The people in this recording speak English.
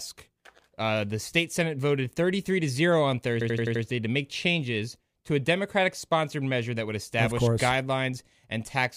desk. Uh, the state senate voted 33 to 0 on Thursday to make changes to a democratic sponsored measure that would establish guidelines and tax